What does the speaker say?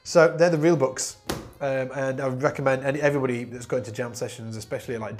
so they're the real books. Um, and I recommend any, everybody that's going to jam sessions, especially like